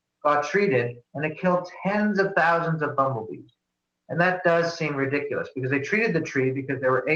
got treated, and it killed tens of thousands of bumblebees. And that does seem ridiculous because they treated the tree because there were